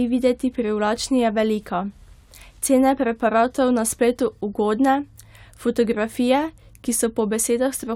videti privlačni, je velika, cene preparatov na spletu ugodne, fotografije, ki so po besedah